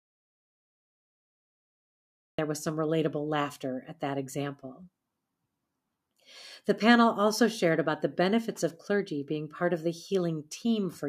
lie there was some relatable laughter at that example. The panel also shared about the benefits of clergy being part of the healing team for